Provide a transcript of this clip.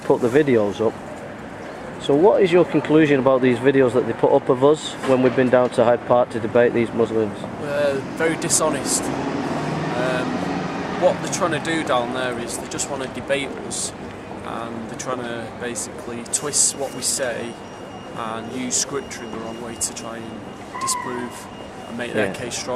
put the videos up. So, what is your conclusion about these videos that they put up of us when we've been down to Hyde Park to debate these Muslims? Uh, very dishonest. Um, what they're trying to do down there is they just want to debate us, and they're trying to basically twist what we say and use scripture in the wrong way to try and disprove and make their yeah. case strong.